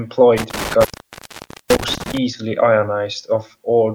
employed easily ionized of all